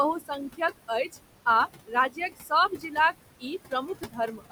बहुसङ्ख्यक अछि आ राज्यक सभ जिलाक ई प्रमुख धर्म